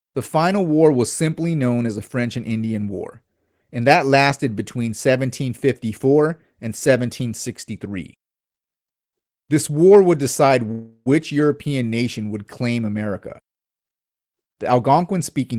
The final war was simply known as the French and Indian War, and that lasted between 1754 and 1763. This war would decide which European nation would claim America. The Algonquin speaking